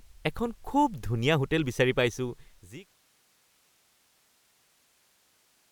এখন খুব ধুনীয়া হোটেল বিচাৰি পাইছোঁ যিখন চাবলগীয়া ঠাইবোৰৰ ওচৰতে আৰু ইয়াৰ